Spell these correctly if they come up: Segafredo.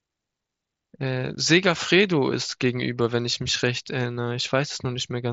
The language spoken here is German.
Äh, Segafredo ist gegenüber, wenn ich mich recht erinnere. Ich weiß es nur nicht mehr